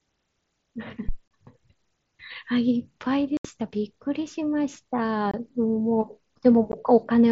あ、いっぱいでした。びっくりしました。もう、もうでも僕お金